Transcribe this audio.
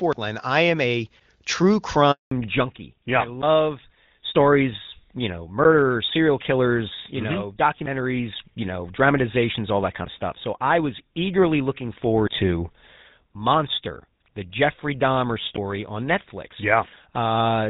Glenn, I am a true crime junkie. Yeah. I love stories, you know, murder, serial killers, you mm-hmm. know, documentaries, you know, dramatizations, all that kind of stuff. So I was eagerly looking forward to Monster, the Jeffrey Dahmer story on Netflix. Yeah. Uh,